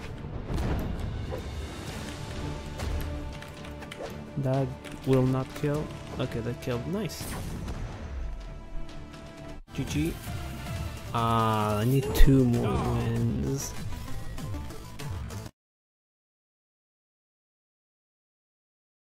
That will not kill. Okay, that killed. Nice. GG. Ah, uh, I need two more wins.